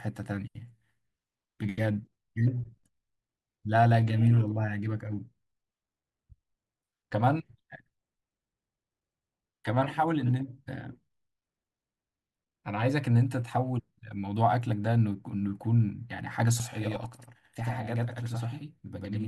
حته تانية بجد لا لا جميل والله هيعجبك قوي كمان كمان حاول ان انت انا عايزك ان انت تحول موضوع اكلك ده انه يكون- انه يكون يعني حاجه صحيه اكتر في حاجات اكل صحي بيبقى جميل